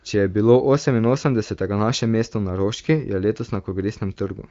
Če je bilo oseminosemdesetega naše mesto na Roški, je letos na Kongresnem trgu.